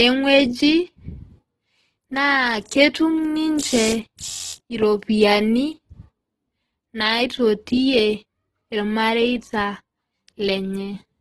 wueji naa ketum ninche iropiyani naitotie irmareita lenye